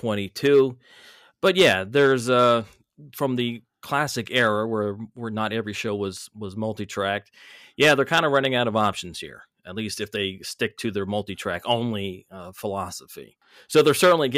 622. But yeah, there's uh from the classic era where where not every show was was multi-tracked. Yeah, they're kind of running out of options here. At least if they stick to their multi-track only uh, philosophy. So they're certainly